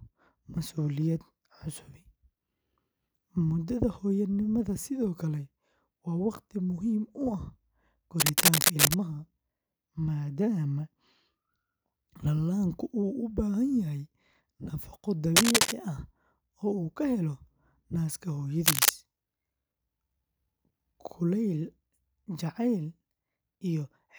mudadha hoya nimaadu waa waqti muhiim u ah koritanka ilmaha madama dalanku u ubahan yahay nafaqo dabici ah oo u ka helo naska hooyadis kulel jacel iyo